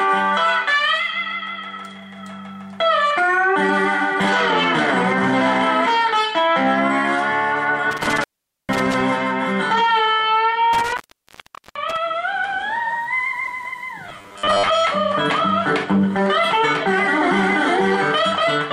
Thank you.